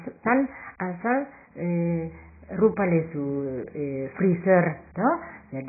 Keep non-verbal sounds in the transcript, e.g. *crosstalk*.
ton asal *hesitation* rupalesu friser to